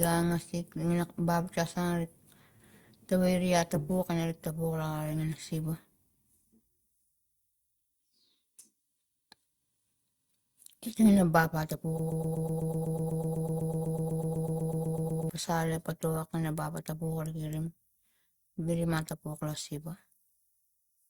angasik ina ba sasang erik tawai re atapuk anarik tapok ari ta siva kiting ina bap atapuk pasal atopok ina bak atapuk arik arim giri atapuk lo siva.